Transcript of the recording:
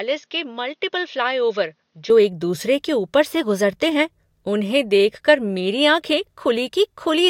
के multiple flyover, जो एक दूसरे के ऊपर से गुज़रते हैं, उन्हें देख कर मेरी आँखें खुली की खुली